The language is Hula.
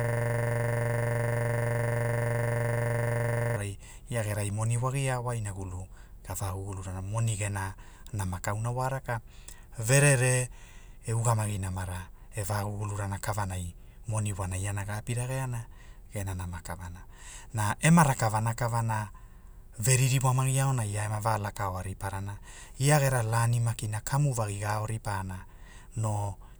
aorai, ia gerai moni wagia wa inagulu, ga va guguluana moni gena, nama kauna wa raka verere e ugamagi namara, e va gugulurana kavanai, moni wana iana ge api rageana, gena nama kavana. Na ema rakavana kavana, veririwamagi aonai ia ema va laka oana riparana, ia gera lani makina kamuvagi ga ao ripana, no